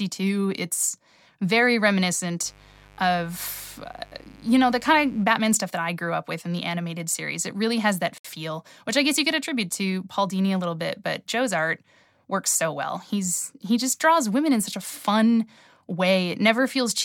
52. It's very reminiscent of, uh, you know, the kind of Batman stuff that I grew up with in the animated series. It really has that feel, which I guess you could attribute to Paul Dini a little bit, but Joe's art works so well. He's he just draws women in such a fun way. It never feels